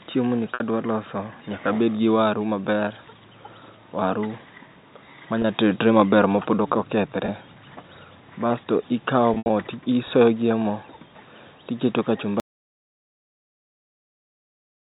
Chiemoni kadwa loso nyaka abed gi waru maber, waru manya tedre maber mapod ok okethre. Basto ikawo mo isoyogi emo to iketo kachumbari